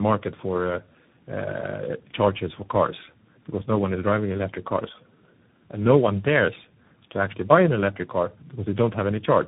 market for uh, uh charges for cars because no one is driving electric cars, and no one dares to actually buy an electric car because they don't have any charge.